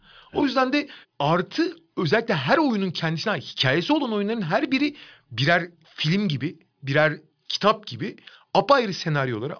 O yüzden de artı özellikle her oyunun kendisine hikayesi olan oyunların her biri birer film gibi, birer kitap gibi apayrı senaryolara,